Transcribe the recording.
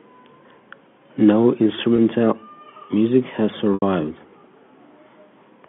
No instrumental music has survived.